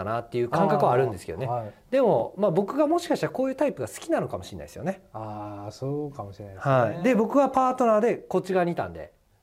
なっていう感覚はあるんですけどね、はい、でも、まあ、僕がもしかしたらこういうタイプが好きなのかもしれないですよねああそうかもしれないですね、はい、で僕はパートナーでこっち側2ターンで